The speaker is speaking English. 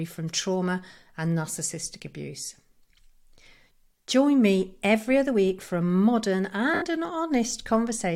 from trauma and narcissistic abuse. Join me every other week for a modern and an honest conversation